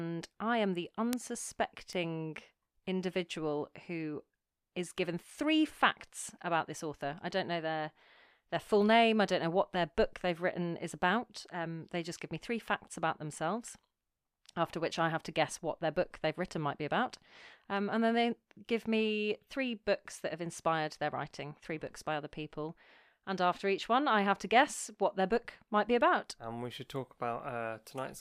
and I am the unsuspecting individual who is given three facts about this author. I don't know their their full name. I don't know what their book they've written is about. Um, they just give me three facts about themselves after which I have to guess what their book they've written might be about. Um, and then they give me three books that have inspired their writing, three books by other people. And after each one, I have to guess what their book might be about. And we should talk about uh, tonight's